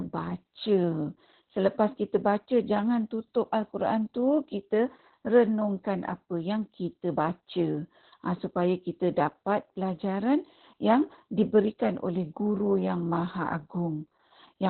baca. Selepas kita baca, jangan tutup Al-Quran tu, kita renungkan apa yang kita baca. Ah, supaya kita dapat pelajaran yang diberikan oleh guru yang maha agung